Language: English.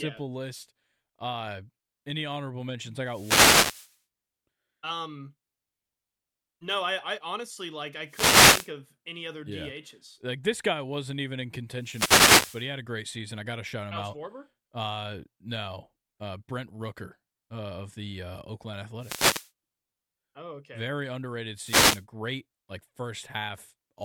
simple yeah. list. Uh, any honorable mentions? I got one. Um, no, I, I honestly like I couldn't think of any other yeah. DHs. Like this guy wasn't even in contention for fifth, but he had a great season. I got to shout him House out. Warber? Uh, no, uh, Brent Rooker uh, of the uh, Oakland Athletics. Oh, okay. Very underrated season. A great like first half